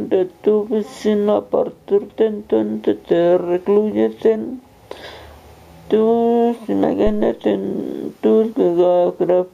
de tu vecino a partir de entonces te recluyes en tus imágenes, en tus grafites,